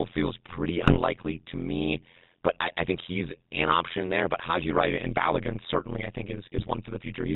feels pretty unlikely to me. But I, I, think he's an option there. But Haji Wright and Balogun certainly, I think, is is one for the future. He's